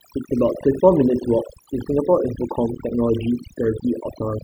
it's about four minutes walk to Singapore Infocomm Technology Security Authority